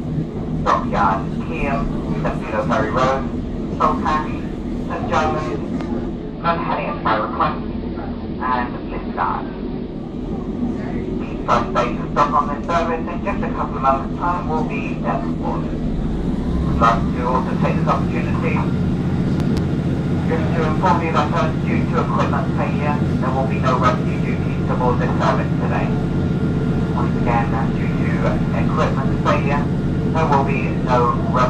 Dockyard, Keyham, St. Ferry Road, Saltash, St. and Liskeard. These first stations stop on this service in just a couple of months' time will be Devonport. We'd like to also take this opportunity will be returned due to equipment failure. There will be no rescue duties aboard this service today. Once again, due to equipment failure, there will be no